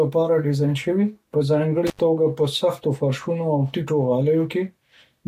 لپاره ډیزاین شوي، په ځانګړې توګه په سختو فرشونو او ټیټو غالیو کې.